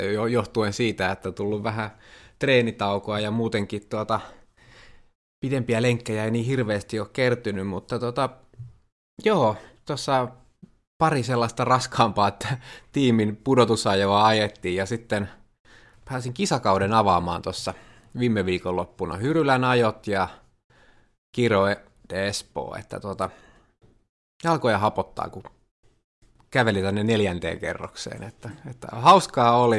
johtuen siitä, että on tullut vähän treenitaukoa ja muutenkin tuota, pidempiä lenkkejä ei niin hirveästi ole kertynyt, mutta tuota, joo, tuossa pari sellaista raskaampaa että tiimin pudotusajoa ajettiin ja sitten pääsin kisakauden avaamaan tuossa viime loppuna Hyrylän ajot ja Kiro de Espoo, että tuota, jalkoja hapottaa, kun käveli tänne neljänteen kerrokseen. Että, että hauskaa oli,